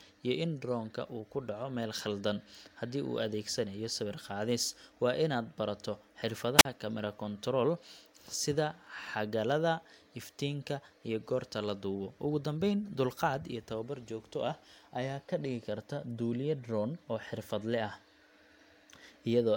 iyo in drone ka uu ku dhaco meel khaldan. Haddii aad u adeegsanayso sawir qaadis, waa inaad barato xirfadaha camera control, sida xagalada, iftiinka, iyo goorta la duubo. Ugu dambeyn, dulqaad iyo tababar joogto ah ayaa kaa dhigi kara duuliye drone oo xirfadle ah, iyadoo